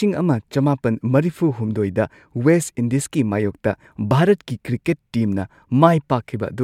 ꯱꯹꯸꯳ꯗ west ꯏꯟꯗꯤꯁꯀꯤ ꯃꯥꯢꯌꯣꯛꯇ ꯚꯥꯔꯠꯀꯤ ꯀ꯭ꯔꯤꯀꯦꯠ ꯇꯤꯝꯅ ꯃꯥꯏꯄꯥꯛꯈꯤꯕ ꯑꯗꯨ